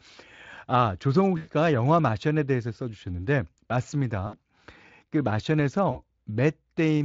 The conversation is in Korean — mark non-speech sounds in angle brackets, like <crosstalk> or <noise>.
<laughs> 아, 조성욱 씨가 영화 마션에 대해서 써주셨는데, 맞습니다. 그 마션에서 맷